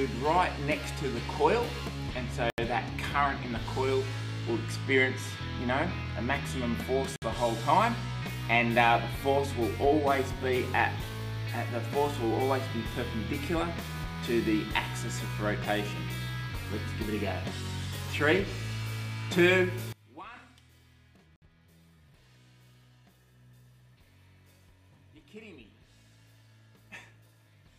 right next to the coil and so that current in the coil will experience, you know, a maximum force the whole time and uh, the force will always be at, at, the force will always be perpendicular to the axis of rotation. Let's give it a go. Three, two, one. You're kidding me.